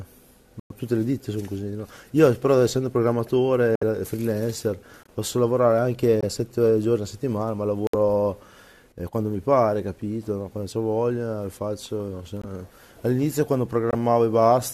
tutte le ditte sono così, no? Io però essendo programmatore, eh, freelancer, posso lavorare anche sette giorni a settimana, ma lavoro eh, quando mi pare, capito? No? Quando ho voglia lo faccio. No? se no- All'inizio quando programmavo e basta,